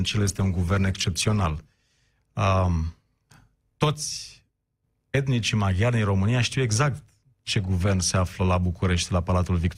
Dăncilă este un guvern excepțional. Um, toți etnicii maghiari în România știu exact ce guvern se află la București, la Palatul